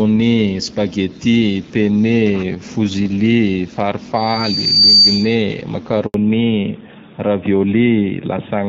Kanelôni, spagety, pene, fuzili, farfaly, Loingine, makarôny, ravioly,